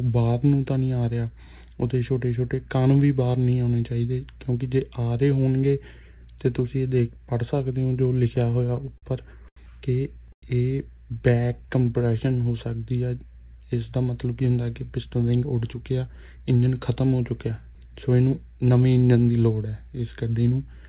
ਬਾਹਰ ਨੂੰ ਤਾਂ ਨਹੀਂ ਆ ਰਿਹਾ ਉਹਦੇ ਛੋਟੇ-ਛੋਟੇ ਕਣ ਵੀ ਬਾਹਰ ਨਹੀਂ ਆਉਣੇ ਚਾਹੀਦੇ ਕਿਉਂਕਿ ਜੇ ਆ ਰਹੇ ਹੋਣਗੇ ਤੇ ਤੁਸੀਂ ਇਹ ਦੇਖ ਪੜ ਸਕਦੇ ਹੋ ਜੋ ਲਿਖਿਆ ਹੋਇਆ ਉੱਪਰ ਕਿ ਇਹ ਬੈਕ ਕੰਪਰੈਸ਼ਨ ਹੋ ਸਕਦੀ ਹੈ ਇਸ ਦਾ ਮਤਲਬ ਕੀ ਹੁੰਦਾ ਕਿ ਪਿਸਟਨ ਰਿੰਗ ਉੱਡ ਚੁੱਕਿਆ ਇੰਜਨ ਖਤਮ ਹੋ ਚੁੱਕਿਆ ਸੋ ਇਹਨੂੰ ਨਵੇਂ ਇੰਜਨ ਦੀ ਲੋੜ ਹੈ ਇਸ ਗੱਡੀ ਨੂੰ